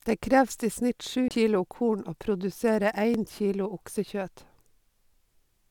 Det krevst i snitt sju kilo korn å produsere ein kilo oksekjøt.